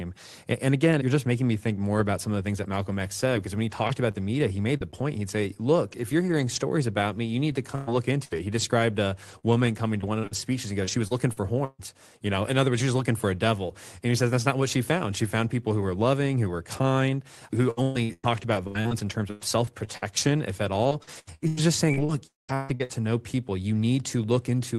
And, and again, you're just making me think more about some of the things that Malcolm X said, because when he talked about the media, he made the point. He'd say, Look, if you're hearing stories about me, you need to come look into it. He described a woman coming to one of his speeches and goes, She was looking for horns. You know, in other words, she was looking for a devil. And he says, That's not what she found. She found people who were loving, who were kind, who only talked about violence in terms of self protection, if at all. He was just saying, Look, have to get to know people. You need to look into